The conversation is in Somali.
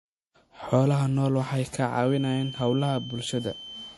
Xoolaha nool waxay ka caawiyaan hawlaha bulshada.